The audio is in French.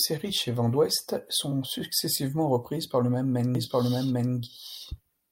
séries chez Vents d'Ouest sont successivement reprises par le même Mainguy.